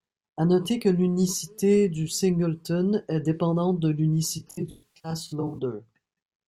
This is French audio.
À noter que l'unicité du singleton est dépendante de l'unicité du ClassLoader.